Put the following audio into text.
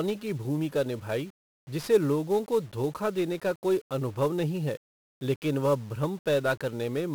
की भूमिका निभाई, जिसे लोगों को धोखा देने का कोई अनुभव नहीं है, लेकिन वह भ्रम पैदा करने में